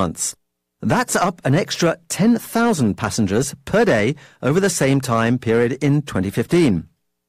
months. That's up an extra 10,000 passengers per day over the same time period in 2015.